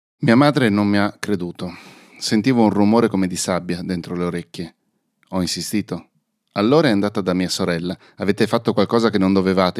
Mia madre non mi ha creduto. Sentivo un rumore come di sabbia dentro le orecchie. Ho insistito. Allora è andata da mia sorella. Avete fatto qualcosa che non dovevate